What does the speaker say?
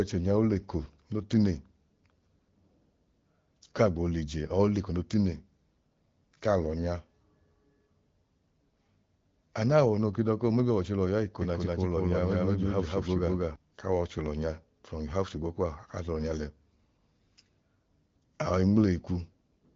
wẹẹchẹ nyaa oleko no tine ka gboo l'ije or oleko no tine kaa lọnya, anaawọ noo ke dọọko maybe ọwọicho luwọ ya eko naa chiko lọnyaa maybe o j'ihayi ofchigwo gaa kaa w'ọcho lọnya from ihayi ofchigwo bọọa kaa lọnya le, a yọi nwuleyikwu